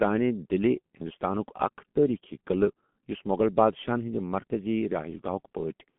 پرانہِ دِلہِ، دِلہِ، ہندوستانُک اکھ تٲریٖخی قٕلہٕ یُس مغل بادشاہَن ہُنٛدۍ مرکزی رہائش گاہٕک پٲٹھۍ